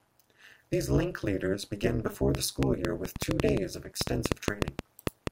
These Link Leaders begin before the school year with two days of extensive training.